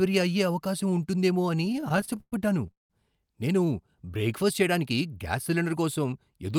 అయ్యే అవకాశం ఉంటుందేమో అని ఆశ పడ్డాను. నేను బ్రేక్ఫాస్ట్ చేయడానికి గ్యాస్ సిలిండర్ కోసం